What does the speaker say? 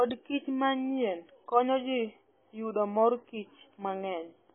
Od kich manyien konyo ji yudo mor kich mang'eny.